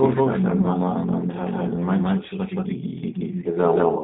Die vorgeschlagenen Maßnahmen sind Teil einer Gemeinschaftsstrategie gegen die Versauerung.